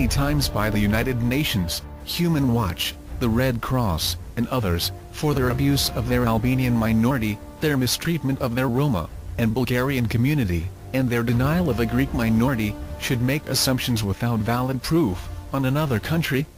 times by the United Nations, Human Watch, the Red Cross, and others, for their abuse of their Albanian minority, their mistreatment of their Roma, and Bulgarian community, and their denial of a Greek minority, should make assumptions without valid proof, on another country?